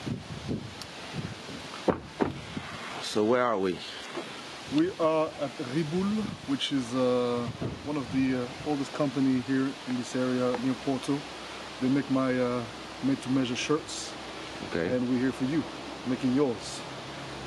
So where are we? We are at Ribul, which is uh, one of the uh, oldest company here in this area near Porto. They make my uh, made-to-measure shirts. Okay. And we're here for you, making yours.